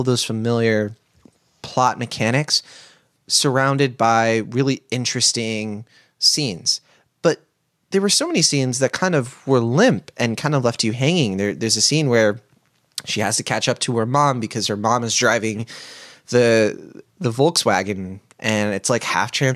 of those familiar plot mechanics surrounded by really interesting scenes there were so many scenes that kind of were limp and kind of left you hanging. There, there's a scene where she has to catch up to her mom because her mom is driving the the Volkswagen and it's like half